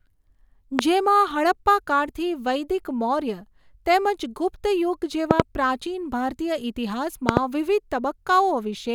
જેમાં હડપ્પાકાળથી વૈદિક મોર્ય તેમજ ગુપ્તયુગ જેવા પ્રાચીન ભારતીય ઈતિહાસમાં વિવિધ તબક્કાઓ વિશે